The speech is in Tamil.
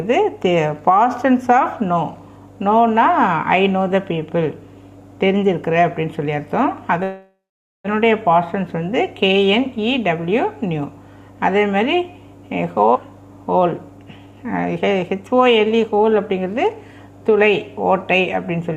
பாஸ்டன்ஸ் ஆஃப் நோ நோனா ஐ நோ த பீப்புள் தெரிஞ்சிருக்கிற அப்படின்னு சொல்லி அர்த்தம் அதனுடைய பாஸ்டன்ஸ் வந்து கேஎன்இடபிள்யூ நியூ e அதே மாதிரி whole whole H H O L E hole அப்படிங்கிறது துளை ஓட்டை அப்படின்னு